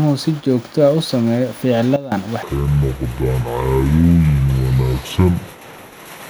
usameya si jogto ah ficiladhan wxee noqdan cadhoyn wanagsan